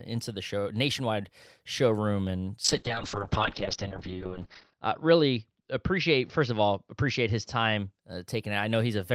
into the show, nationwide showroom, and sit down for a podcast interview and uh, really appreciate first of all appreciate his time uh, taking it. I know he's a very